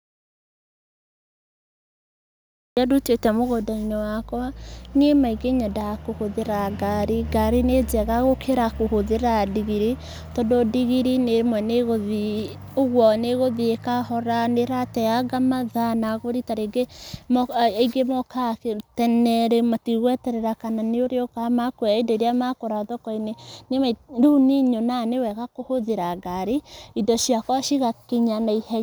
irĩa ndũtĩte mũgũnda-inĩ wakwa, niĩ maingĩ yendaga kũhũthĩra ngari, ngari nĩ njega gũkĩra kũhũthĩra ndigiri, tondũ ndigiri rĩmwe nĩ ĩgũthiĩ ũguo nĩ ũgũthiĩ kahora, nĩ ĩrateanga mathaa, na agũri ta rĩngĩ mo aingĩ mokaga tene, rĩ matigweterera kana nĩ ũrĩuka, mekwoya indo iria makora thoko-inĩ, rĩu niĩ yonaga nĩ wega kũhũthĩra ngari, indo ciakwa cigakinya na ihenya,